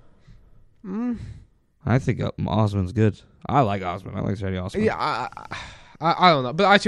Mm, I think uh, Osman's good. I like Osman. I like Cedi Osman. Yeah, I, I, I don't know, but I see